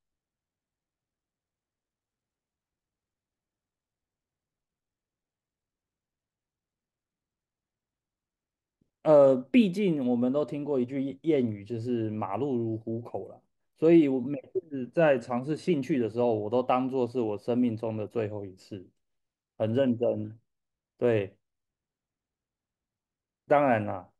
呃，毕竟我们都听过一句谚语，就是“马路如虎口”啦。所以我每次在尝试兴趣的时候，我都当做是我生命中的最后一次，很认真。对。当然啦，